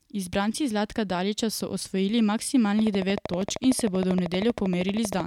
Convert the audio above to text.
Izbranci Zlatka Dalića so osvojili maksimalnih devet točk in se bodo v nedeljo pomerili z